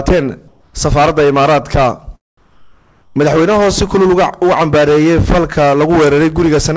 qaateen safaaradda imaaraadka madaxweynaho si kulul u cambaareeyey falka lagu weeraray guriga